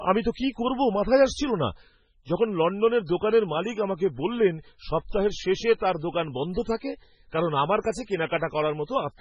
আমি তো কী করবো মাথায় আসছিল না যখন লণ্ডনের দোকানের মালিক আমাকে বললেন সপ্তাহের শেষে তাঁর দোকান বন্ধ থাকে, কারণ আমার কাছে কেনাকাটা করার মতো আর